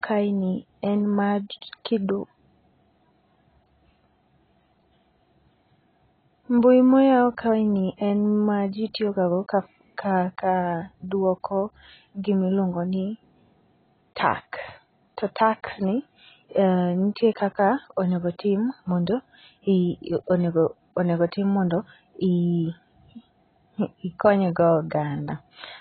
kae ni, en ma. Mbui moyaw kae ni en ma ji tiyo ga go ka duoko gima iluongo ni tax. To tax ni nitie kaka onego tim mondo, onego tim mondo ikony go oganda.